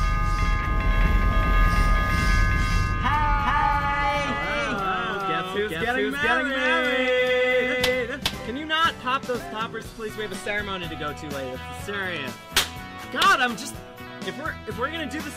guess who's getting married? Can you not pop those poppers, please? We have a ceremony to go to later. It's serious. God, I'm just. If we're if we're gonna do this